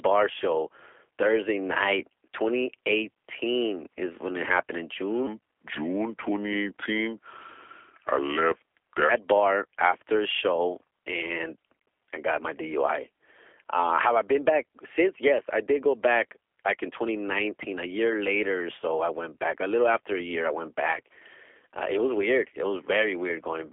Bar Show, Thursday night, 2018 is when it happened in June, June 2018. I left that bar after a show and I got my DUI. Uh, have I been back since? Yes, I did go back like in 2019, a year later so. I went back a little after a year. I went back. Uh, it was weird. It was very weird going